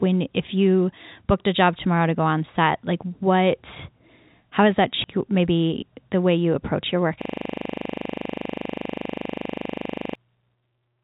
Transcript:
when if you booked a job tomorrow to go on set like what how has that you, maybe the way you approach your work